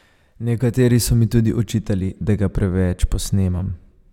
Nekateri so mi tudi očitali, da ga preveč posnemam.